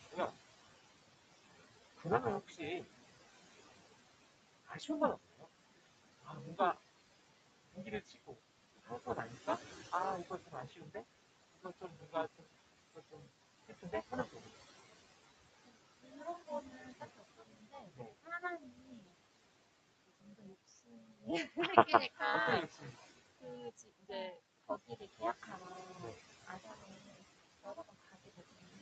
있었고요. 그러면 혹시 어, 아쉬운 건 없나요? 아 뭔가 등기를 치고 하고 나니까 아 이거 좀 아쉬운데 이거 좀 뭔가 좀 이거 좀 슬픈데 하는 부분들이요. 어 그런 거는 딱히 네. 없었는데 네, 이제 네. 사람이 이제 점점 욕심이 생기니까 어떤 욕심이? 네. 그 지, 이제 거기를 계약하러 네. 아산에 아. 여러 번 가게 되잖아요.